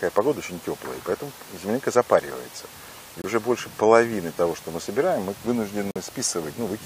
погода очень теплая, и поэтому земляника запаривается. И уже больше половины того, что мы собираем, мы вынуждены списывать, ну,